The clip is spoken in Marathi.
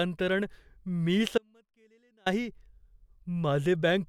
हस्तांतरण मी नाही. माझे बँक